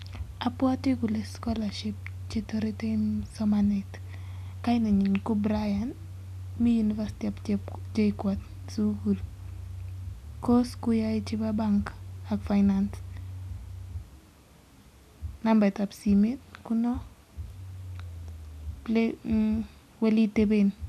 Abwote kole Chu [scholarship] chebo sukul ak Bo chi nekile Brian ak nambarit nyi Nebo simet konon